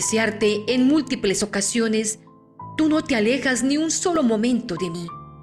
despreciarte en múltiples ocasiones, tú no te alejas ni un solo momento de mí.